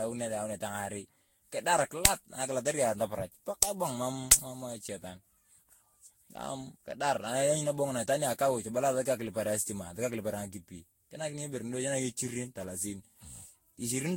ng’ayaunet ng’arei. Kidar kilat na ilatara nachaparoch pakaa ebong emam emam ichatoan. Ani iyani ng’una itwaan nabo nia akaowash ebala asaki akilipare astima, asaki akilipare ng’akipi, kinakin yong ibere nidochichi ishirin talasin. Ishirin